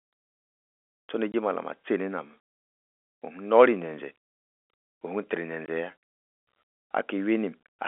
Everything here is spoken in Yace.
or-tchor neyeim alama-tchei-nei-nah-meh. ohn-nori-zen-zen, ohn-trizen-zen yah, aki-iwein-im